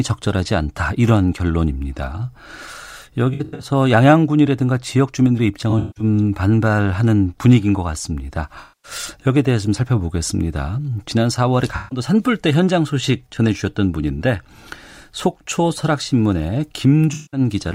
적절하지 않다 이런 결론입니다. 여기에 대해서 양양군이라든가 지역 주민들의 입장은 좀 반발하는 분위기인 것 같습니다. 여기에 대해서 좀 살펴보겠습니다. 지난 4월에 산불대 현장 소식 전해주셨던 분인데 속초 설악신문의 김주현 기자를